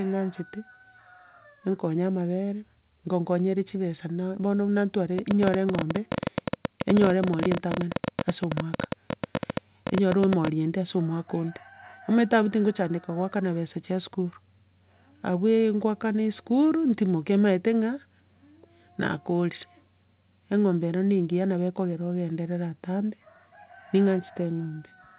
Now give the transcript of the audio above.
ng'anchete enkonye amabere, nkonkonya ere chibesa na bono buna ntware, nyoore eng'ombe, enyore emori entang'ani, ase omwaka, enyore emori eyende aso omwaka onde, omanyete abwo tingochandeka, koakana besa chia sukuru. Abwo e ngoakana esukuru, ntimoke, nimanyete ng'a nakorire. Eng'ombe ero ne engiya, nabo ekogera ogenderere atambe, ning'anchete eng'ombe,